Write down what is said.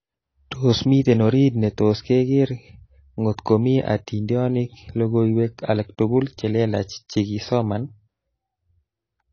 Tos miten orit netos keker ngt komi adintonikab logoiwek aletugul chelelach chekesoman?